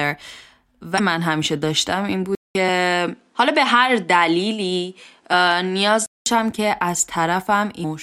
there ولی من همیشه داشتم این بود که حالا به هر دلیلی نیاز داشتم که از طرفم